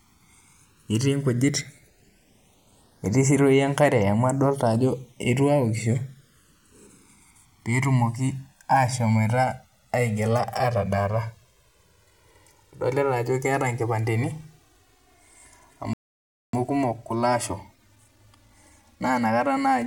etii nkujit adolta ajo etii enkare amu ninche eetuo aok petumoki ashomoita atadaata adolta ajo keeta nkipandeni amu kumok kulo asho na nakata